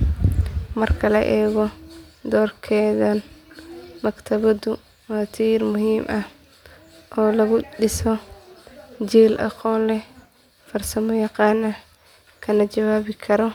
Marka la eego doorkeedan maktabaddu waa tiir muhiim ah oo lagu dhiso jiil aqoon leh farsamo yaqaan ah kana jawaabi kara